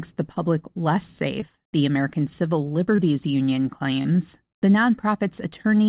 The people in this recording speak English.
the public less safe, the American Civil Liberties Union claims. The nonprofit's attorneys